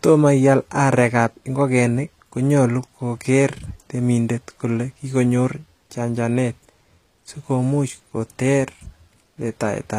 Kotomo ial areek ab ingogenik, konyolu kogeer temindet kole kikonyor chanchanet sikomuch koter letaetab